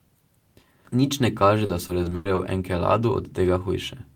Nič ne kaže, da so razmere v Enkeladu od tega hujše.